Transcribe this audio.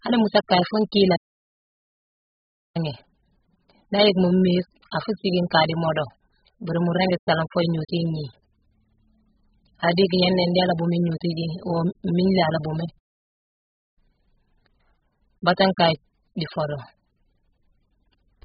ani mo sa kai fo nkilen nghi aiek mo n'mig a fo nsigim ka di modo mbur mo grenge ntalanfo inhoto inhi. Adige ianne nden ala mbomme inhoto ieing oo n'minh ia la kgbumme. Bata gkai ek di fodo. Ree